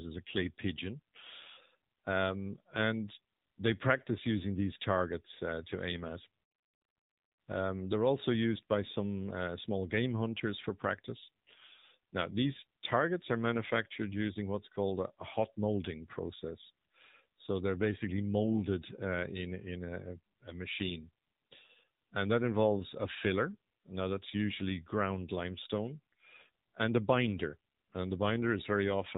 as a clay pigeon. Um, and they practice using these targets uh, to aim at. Um, they're also used by some uh, small game hunters for practice. Now, these targets are manufactured using what's called a, hot molding process. So they're basically molded uh, in, in a a machine. And that involves a filler. Now, that's usually ground limestone and a binder. And the binder is very often